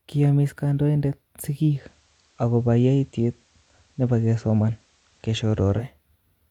Kiyomis kandoindet sigiik agopo yoityet nepo kesoman keshorore